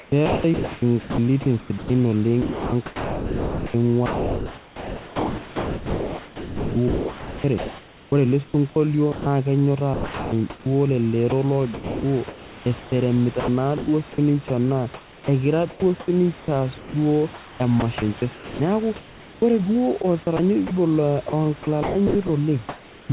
keetae sinkoliotin sidain oleng ohangla naakeing'uaya enkop najo iljaluo anchere ore ele sinkolio naa kenyorr atarany duo lelero loljaluo eseremita naa duo sininche ena ekira duo sininche aas duo emasho enche sidai naaku kore duo oltarnya obo ohangla lanyorr oleng